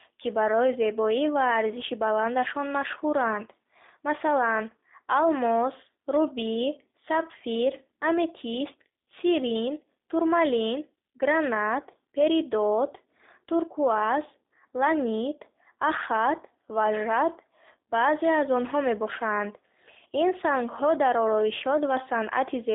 ки барои зебоӣ ва арзиши баландашон машҳуранд. Масалан, алмос, рубӣ, сапфир, аметист, тситрин, турмалин, гранат, перидот, туркуаз, ланит, ахат, ва жад баъзе аз онҳо мебошанд. Ин сангҳо дар ороишот ва санъати